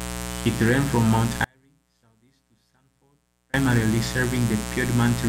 It ran from Mount primarily serving the Piedmont